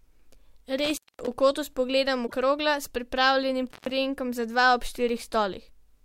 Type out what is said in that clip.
kotu, s pogledom, okrogla, s pripravljenim pogrinjkom za dva ob štirih stolih.